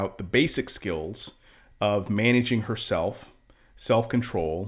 the basic skills of managing herself, self control,